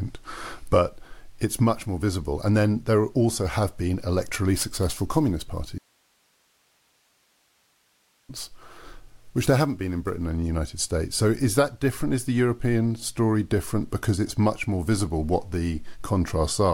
But it's much more visible. And then there also have been electorally successful communist parties France, which there haven't been in Britain and the United States. So is that different? Is the European story different because it's much more visible what the contrasts are?